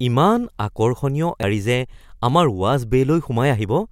ইমান আকৰ্ষণীয় গাড়ী যে আমাৰ ৱাচ বে’লৈ সোমাই আহিব,